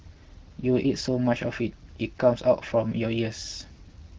you will eat so much of it it comes out from your ears